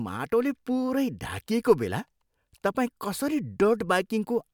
माटोले पुरै ढाकिएको बेला तपाईँ कसरी डर्ट बाइकिङको